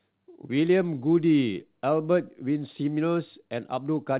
William Goode Albert Winsemius and Abdul